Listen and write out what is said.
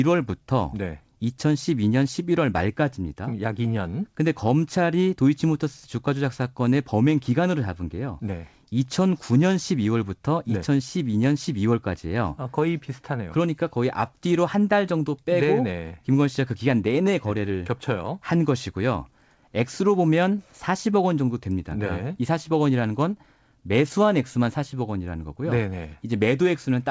1월부터 네. 2012년 11월 말까지입니다. 약 2년. 근데 검찰이 도이치모터스 주가 조작 사건의 범행 기간으로 잡은 게요. 네. 2009년 12월부터 네. 2012년 12월까지예요. 아, 거의 비슷하네요. 그러니까 거의 앞뒤로 한 달 정도 빼고 네네. 김건 씨가 그 기간 내내 거래를 네. 겹쳐요. 한 것이고요. 액수로 보면 40억 원 정도 됩니다. 네. 그러니까 이 40억 원이라는 건 매수한 액수만 40억 원이라는 거고요. 네네. 이제 매도 액수는